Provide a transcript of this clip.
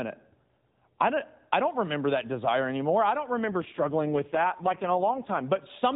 minute. I don't, I don't remember that desire anymore. I don't remember struggling with that like in a long time. But something